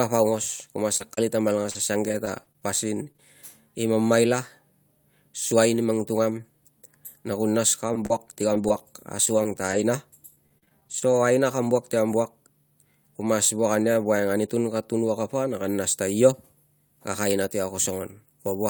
vapaungos mas akalit amalangas ta pasin mamaila suai ni mang tungam n ku nas kam vuak si vuak vuak ania kapa na anutun ka tun va kapa na ka mas ta io kag aina ti kag osongon